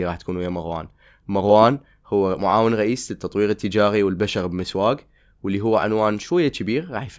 هي راح تكون ويا مروان مروان هو معاون رئيس للتطوير التجاري والبشر بمسواق واللي هو عنوان شويه كبير راح